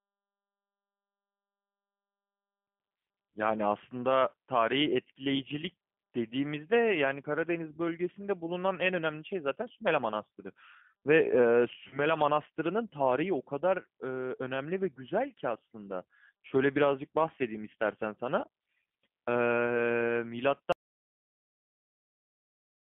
Yani aslında tarihi etkileyicilik dediğimizde yani Karadeniz bölgesinde bulunan en önemli şey zaten Sümele Manastırı. Ve e, Sümele Manastırı'nın tarihi o kadar e, önemli ve güzel ki aslında. Şöyle birazcık bahsedeyim istersen sana. Ee, milattan